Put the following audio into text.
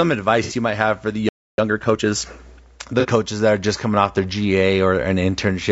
advice you might have for the younger coaches, the coaches that are just coming off their GA or an internship,